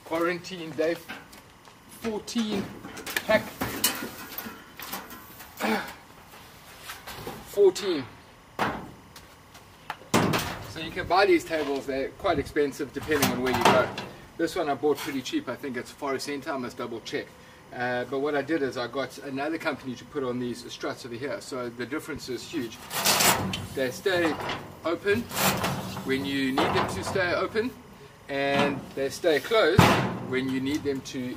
Quarantine day 14. Heck. 14. So you can buy these tables, they're quite expensive depending on where you go. This one I bought pretty cheap, I think it's Forest Center, I must double check. Uh, but what I did is I got another company to put on these struts over here, so the difference is huge. They stay open when you need them to stay open, and they stay closed when you need them to